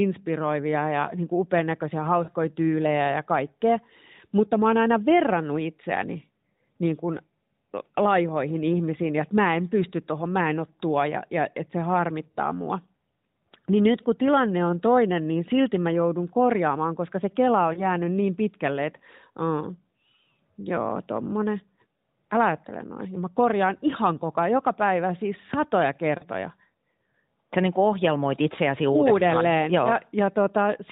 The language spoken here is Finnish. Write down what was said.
inspiroivia ja niin kuin upean näköisiä hauskoja tyylejä ja kaikkea. Mutta mä oon aina verrannut itseäni niin kuin laihoihin ihmisiin ja että mä en pysty tuohon, mä en ole tuo ja, ja että se harmittaa mua. Niin nyt kun tilanne on toinen, niin silti mä joudun korjaamaan, koska se kela on jäänyt niin pitkälle, että uh, joo, tommonen – älä ajattele noin. Ja mä korjaan ihan koko ajan, joka päivä, siis satoja kertoja. Sä niin ohjelmoit itseäsi uudelleen. Uudelleen. Joo. Ja, ja tota,